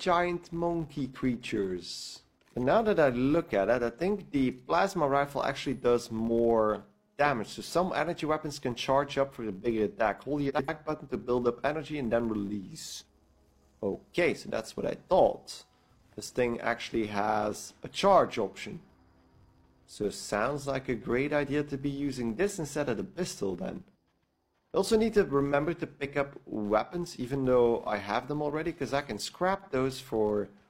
giant monkey creatures. But now that I look at it, I think the plasma rifle actually does more damage. So some energy weapons can charge up for a bigger attack. Hold the attack button to build up energy and then release. Okay, so that's what I thought. This thing actually has a charge option. So sounds like a great idea to be using this instead of the pistol then. I also need to remember to pick up weapons even though I have them already because I can scrap those for